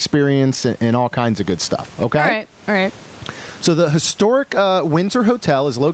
experience and, and all kinds of good stuff. Okay. All right. All right. So the historic uh, Windsor Hotel is